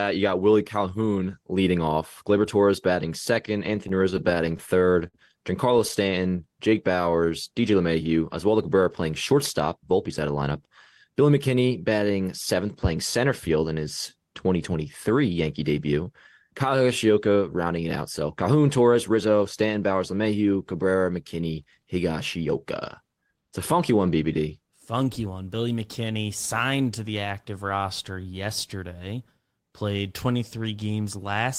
bat, you got Willie Calhoun leading off, Gleyber Torres batting second, Anthony Rizzo batting third, Giancarlo Stanton, Jake Bauers, DJ LeMahieu, Oswaldo Cabrera playing shortstop, Volpe's out of lineup, Billy McKinney batting seventh, playing center field in his 2023 Yankee debut, Kyle Higashioka rounding it out. So Calhoun, Torres, Rizzo, Stan, Bauers, LeMahieu, Cabrera, McKinney, Higashioka. It's a funky one, BBD. Funky one. Billy McKinney signed to the active roster yesterday. Played 23 games last